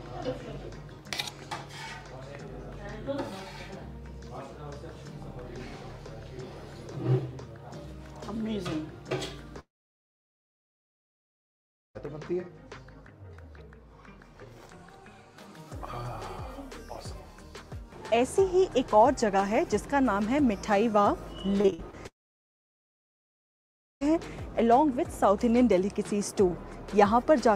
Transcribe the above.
तो बनती है ऐसी ही एक और जगह है जिसका नाम है मिठाई वा ले हैं along with South Indian delicacies too यहाँ पर